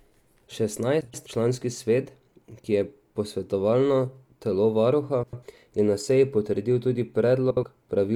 Šestnajstčlanski svet, ki je posvetovalno telo varuha, je na seji potrdil tudi predlog